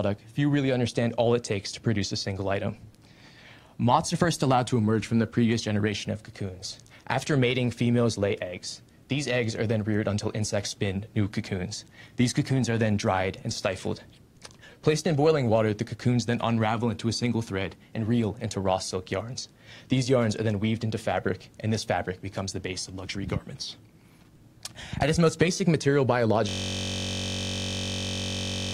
product, few really understand all it takes to produce a single item. Moths are first allowed to emerge from the previous generation of cocoons. After mating, females lay eggs. These eggs are then reared until insects spin new cocoons. These cocoons are then dried and stifled. Placed in boiling water, the cocoons then unravel into a single thread and reel into raw silk yarns. These yarns are then weaved into fabric, and this fabric becomes the base of luxury garments. At its most basic material biological